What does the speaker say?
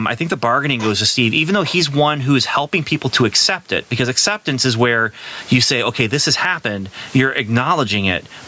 I think the bargaining goes to Steve, even though he's one who is helping people to accept it, because acceptance is where you say, okay, this has happened. You're acknowledging it,